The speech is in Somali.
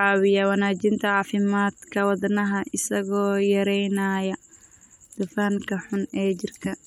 caawiyaa wanaajinta caafimaadka wadnaha isagoo yareynaya dufanka xun ee jirka.